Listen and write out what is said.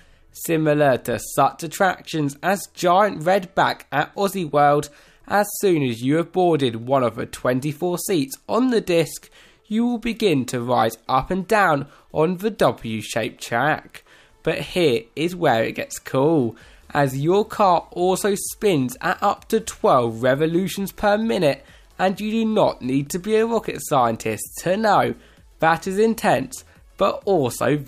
Similar to such attractions as Giant Redback at Aussie World, as soon as you have boarded one of the 24 seats on the disc, you will begin to rise up and down on the W-shaped track. But here is where it gets cool, as your car also spins at up to 12 revolutions per minute and you do not need to be a rocket scientist to know that is intense but also